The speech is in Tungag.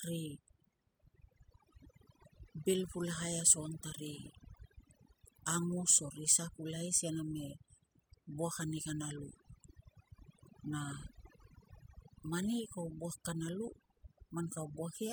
ri bil pulakai asukang ta ri angus o ri sa pulakai si kana me wauk ani kana l. Na mani ko wuak kana lu, man ka wuak ia,